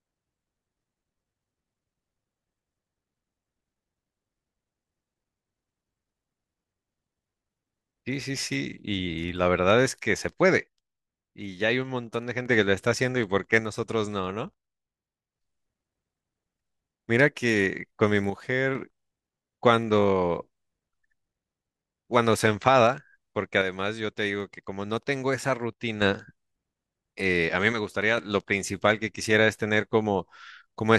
Sí, sí, sí, y la verdad es que se puede. Y ya hay un montón de gente que lo está haciendo y por qué nosotros no, ¿no? Mira que con mi mujer cuando, cuando se enfada, porque además yo te digo que como no tengo esa rutina, eh, a mí me gustaría, lo principal que quisiera es tener como, como